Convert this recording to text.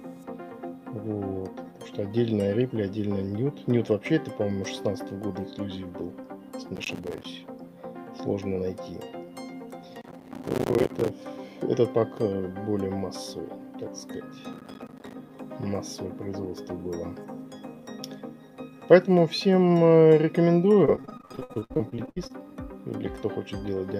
Вот. Потому что отдельная Рипли, отдельно Ньют. Ньют вообще это, по-моему, 16 -го года эксклюзив был, если не ошибаюсь. Сложно найти. То это, этот пак э, более массовый, так сказать массовое производство было. Поэтому всем э, рекомендую, тот, кто комплетист или кто хочет делать